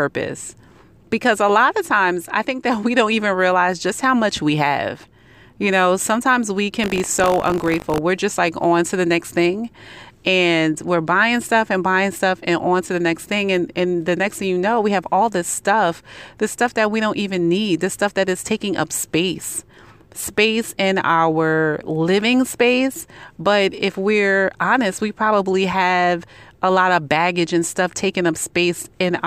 purpose. Because a lot of times I think that we don't even realize just how much we have. You know, sometimes we can be so ungrateful. We're just like on to the next thing and we're buying stuff and buying stuff and on to the next thing and, and the next thing you know we have all this stuff this stuff that we don't even need this stuff that is taking up space space in our living space but if we're honest we probably have a lot of baggage and stuff taking up space in